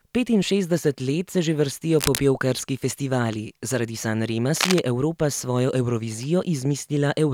Petinšestdeset let se že vrstijo popevkarski festivali, zaradi San Rema si je Evropa s svojo evrovizijo izmislila